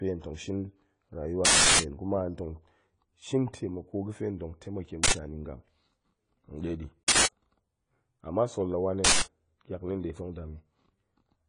fe hen tong shin rayuwa ga̱ ɗemen kuma hen tong shin taimako ga̱ fe hen tong taimake mutane ngam nɗeɗi, ama sool la wan hen, ƙiak na̱ nɗe tong dam i